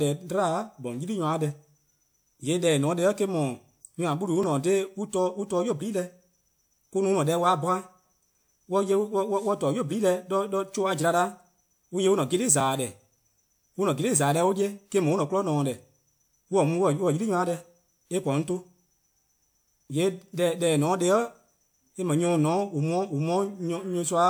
deh 'dlu-dih, :on 'yli nyor-a deh, :yee' deh :eh :ne-a neh eh-: 'dhu, nyor :noo' :ne :daa an torne' 'nynuu: :nyene deh, ka an no :an-a' deh-dih 'bhorn-eh, :mor on :torne' 'nynuu: :nyene' deh 'de 'chuh-a :jla 'da, :yee' on 'ye an-a' geli'-za-dih-deh:, an-a' geli'-za-dih-deh on ye-a eh-: no 'an 'kmo :ne-dih deh, an-a mu an-' 'yli nyor deh, eh :korn 'on 'ton. :yee' deh :eh :ne-a :neheh' eh no nyor :on :ne 'o :an mu-a 'de nyorsoa-a'